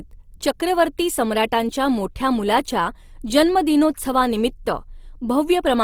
चक्रवर्ती सम्राटांच्या मोठ्या मुलाच्या जन्मदिनोत्सवानिमित्त भव्य